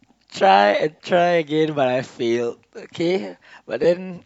try and try again but I failed okay but then